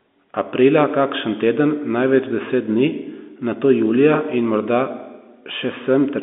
Aprila kakšen teden, največ deset dni, nato julija in morda še sem ter